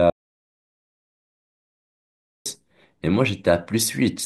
t'as pièce. Et moi, j'étais à plus huit